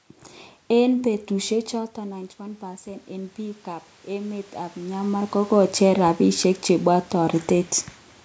En betushe choton,91% eng bik kap emet ab Myanmar kokocher rapishek chebo toretet.